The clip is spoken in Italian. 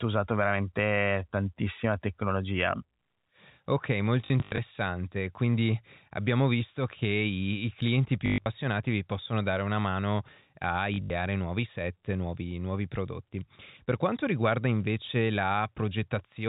usata veramente tantissima tecnologia. Ok, molto interessante. Quindi abbiamo visto che i, i, clienti più appassionati vi possono dare una mano a ideare nuovi set, nuovi, nuovi prodotti. Per quanto riguarda invece la progettazione